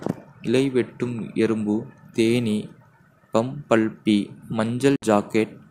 இலை வெட்டும் எறும்பு தேனீ பம்பல்பீ மஞ்சள் ஜாக்கெட்